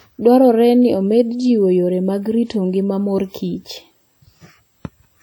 Dwarore ni omed jiwo yore mag rito ngima mor kich.